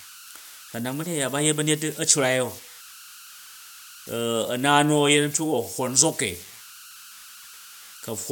Sanan barye aya ba yet ba̱yet a̱cccrua o? a̱na nu a̱ yet a̱ntyuk u a̱ hwwon zok e. Ku a̱